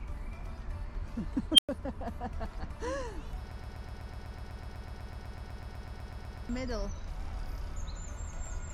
middle.